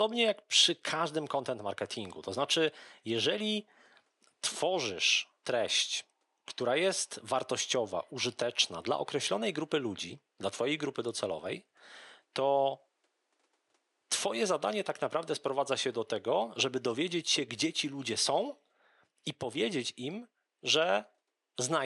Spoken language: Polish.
jak przy każdym content marketingu. To znaczy, jeżeli tworzysz treść, która jest wartościowa, użyteczna dla określonej grupy ludzi, dla Twojej grupy docelowej, to Twoje zadanie tak naprawdę sprowadza się do tego, żeby dowiedzieć się, gdzie ci ludzie są i powiedzieć im, że znajdą